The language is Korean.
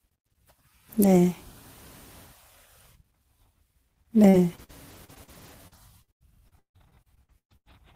네.